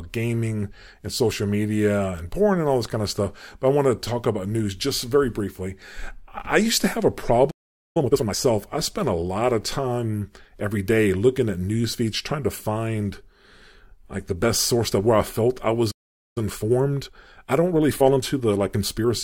gaming and social media and porn and all this kind of stuff, but I want to talk about news just very briefly. I used to have a problem with this one myself. I spent a lot of time every day looking at news feeds, trying to find like the best source that where I felt I was informed. I don't really fall into the like conspiracy